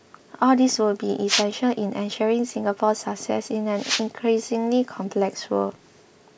all these will be essential in ensuring Singapore's success in an increasingly complex world